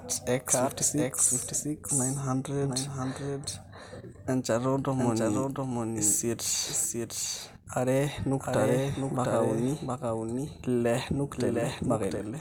KatX56 900 1800 2.5-3 6.6-8